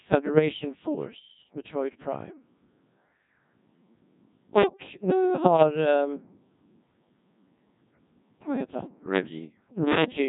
Federation Force, Metroid Prime. Och nu har... Um, vad heter han? Reggie. Reggie